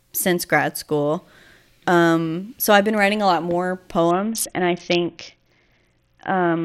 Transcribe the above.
since grad school. Um, so I've been writing a lot more poems, and I think, um,